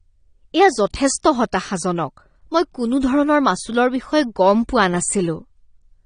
এয়া যথেষ্ট হতাশাজনক। মই কোনোধৰণৰ মাচুলৰ বিষয়ে গম পোৱা নাছিলোঁ।